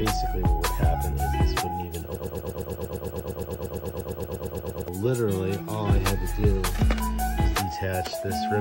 basically what would happen is this wouldn't even open literally all I had to do was detach this